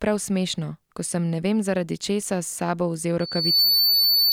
prav smešno, ko sem ne vem zaradi česa s sabo vzel rokavice.